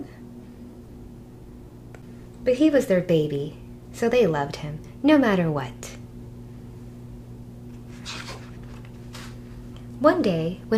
But he was their baby, so they loved him, no matter what. One day, when